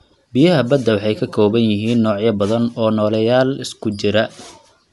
Biyaha badda waxay ka kooban yihiin noocyo badan oo nooleyaal isku jira.